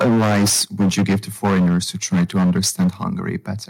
advice would you give to foreigners to try to understand Hungary better?